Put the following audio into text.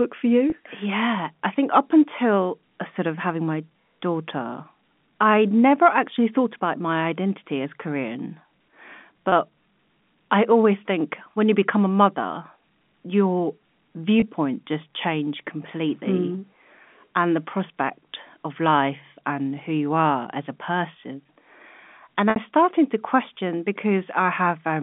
book for you. Yeah, I think up until uh, sort of having my daughter, I never actually thought about my identity as Korean, but I always think when you become a mother, you're viewpoint just changed completely. Mm. And the prospect of life and who you are as a person. And started to question because I have um,